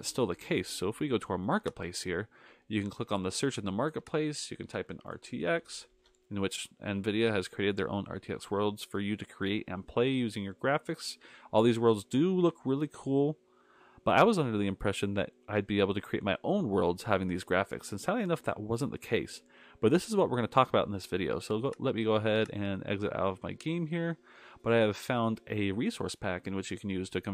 still the case. So if we go to our marketplace here, you can click on the search in the marketplace, you can type in RTX, in which NVIDIA has created their own RTX worlds for you to create and play using your graphics. All these worlds do look really cool. But I was under the impression that I'd be able to create my own worlds having these graphics, and sadly enough that wasn't the case. But this is what we're going to talk about in this video, so go, let me go ahead and exit out of my game here. But I have found a resource pack in which you can use to